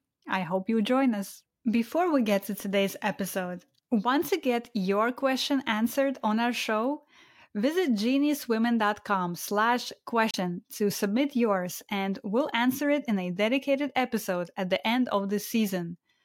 I hope you join us. Before we get to today's episode, want to get your question answered on our show? Visit geniuswomxn.com slash question to submit yours and we'll answer it in a dedicated episode at the end of the season.